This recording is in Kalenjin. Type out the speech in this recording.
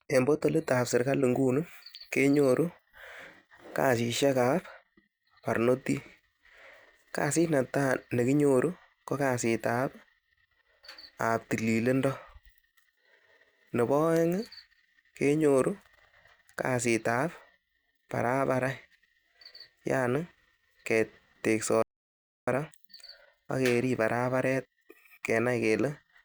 En portolit ab serkalit nguni kenyoru kasishek ab barnotik, kasit netai nekinyoru ko kasit ab tililindo, nebo oen kenyoru kasitab barabaret yaani keteksot barabara ak kerip barabaret kenai kele